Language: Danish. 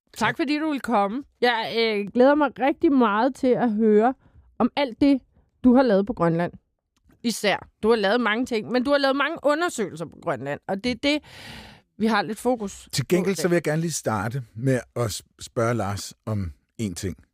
Tak fordi du vil komme. Jeg øh, glæder mig rigtig meget til at høre om alt det, du har lavet på Grønland. Især. Du har lavet mange ting, men du har lavet mange undersøgelser på Grønland, og det er det, vi har lidt fokus på. Til gengæld så vil jeg gerne lige starte med at spørge Lars om en ting.